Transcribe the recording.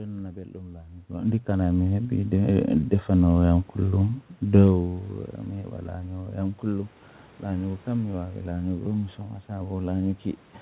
himɓe maraa ɓikkon Ko sabu ngal, warti ɓe heɓata moƴƴi e laawol e soodun nder ɗam, hokkataa e